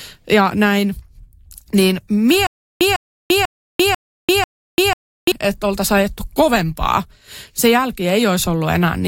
ja näin, niin mieti, että oltaisiin ajettu kovempaa, se jälki ei olisi ollut enää